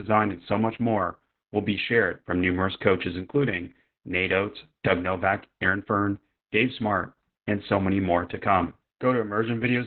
design, and so much more will be shared from numerous coaches, including Nate Oats, Doug Novak, Aaron Fearne, Dave Smart, and so many more to come. Go to immersionvideos.com